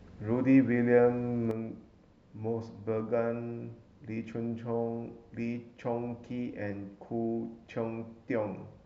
Rudy William Mosbergen Lee Choon Lee Choon Kee and Khoo Cheng Tiong